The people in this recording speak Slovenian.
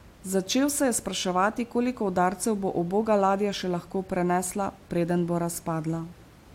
Začel se je spraševati, koliko udarcev bo uboga ladja še lahko prenesla, preden bo razpadla.